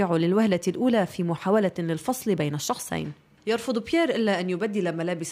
للوهلة الأولى في محاولة للفصل بين الشخصين يرفض بيير إلا أن يبدل ملابس